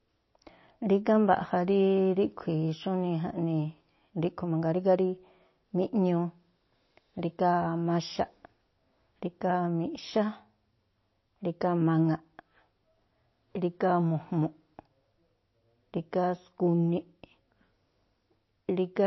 Rígá mbaꞌja rí ríꞌkhui̱ xújnii jaꞌnii ríꞌkhui̱ mangaa, rígá rí miꞌñuu, rígá maxaꞌ, rígá miꞌxá, rígá maŋa̱ꞌ, rígá mu̱jmu̱ꞌ, rígá skuniꞌ, rígá